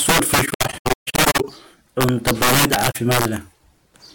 Swordfish waa xulasho cunto badeed caafimaad leh.